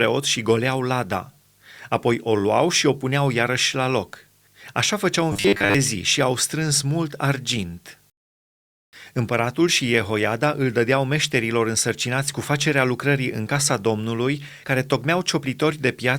preot și goleau lada. Apoi o luau și o puneau iarăși la loc – Așa făceau în fiecare zi și au strâns mult argint. Împăratul și Jehoiada îl dădeau meșterilor însărcinați cu facerea lucrării în casa Domnului, care tocmeau cioplitori de piatră